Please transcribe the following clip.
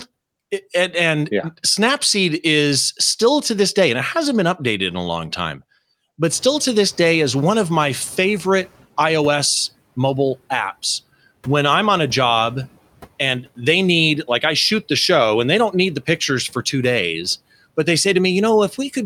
And, and yeah. Snapseed is still to this day and it hasn't been updated in a long time, but still to this day is one of my favorite iOS mobile apps. When I'm on a job and they need like I shoot the show and they don't need the pictures for 2 days, but they say to me, "You know, if we could